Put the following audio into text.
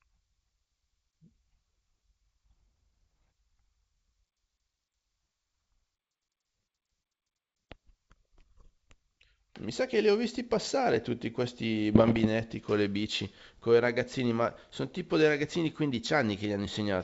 Mi sa che li ho visti passare tutti questi bambinetti con le bici, con i ragazzini, ma sono tipo dei ragazzini di 15 anni che gli hanno insegnato.